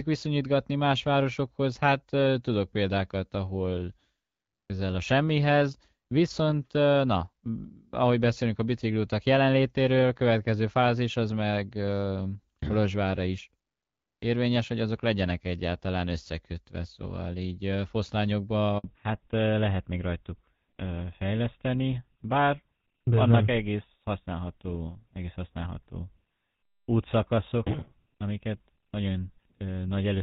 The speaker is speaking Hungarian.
viszonyítgatni más városokhoz, hát ö, tudok példákat, ahol közel a semmihez, Viszont, na, ahogy beszélünk a bicikliútak jelenlétéről, a következő fázis az meg Kolozsvára is érvényes, hogy azok legyenek egyáltalán összekötve, szóval így foszlányokba hát lehet még rajtuk fejleszteni, bár Bőven. vannak egész használható, egész használható útszakaszok, amiket nagyon nagy